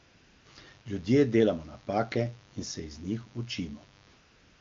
Ljudje delamo napake in se iz njih učimo.